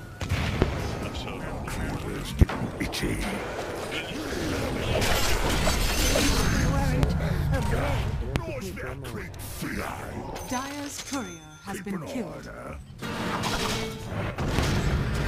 I'm worried people more. Dire's courier has Keep been killed. Order.